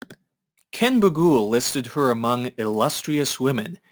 Ken Bugul listed her among "illustrious women"